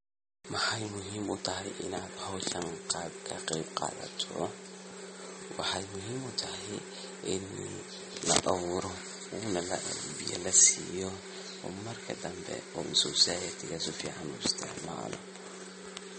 Maxay muhim u tahay Ina hooshan kaqebqathatoh waxay muhim u tahay Ina la abuurtoh biya lassiyoh oo marka dambi society sufican u istcmaloh.